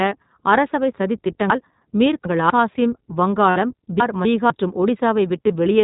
அரசவைச் சதித் திட்டங்களால் மீர் காசிம் வங்காளம், பீகார் மற்றும் ஒடிசாவை விட்டு வெளியேறும்